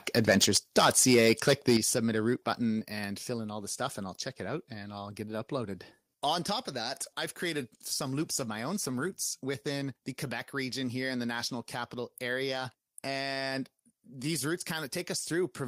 bikepackadventures.ca, click the submit a route button and fill in all the stuff and I'll check it out and I'll get it uploaded. On top of that, I've created some loops of my own, some routes within the Quebec region here in the national capital area. And these routes kind of take us through